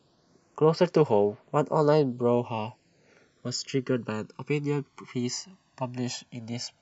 closer to home one online brouhaha was triggered by an opinion piece published in this